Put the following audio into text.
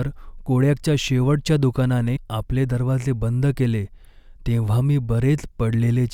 कोडॅकच्या शेवटच्या दुकानाने आपले दरवाजे बंद केले तेव्हा मी बरेच पडलेले